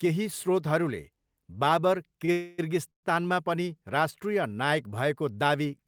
केही स्रोतहरूले बाबर किर्गिस्तानमा पनि राष्ट्रिय नायक भएको दावी